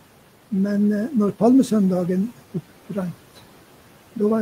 Men når palmesøndagen opprant, da var